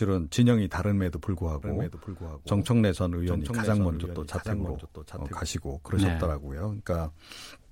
사실은 진영이 다름에도 불구하고 정청래 전 의원이 가장 먼저 또 자택으로 어, 가시고 그러셨더라고요. 네. 그러니까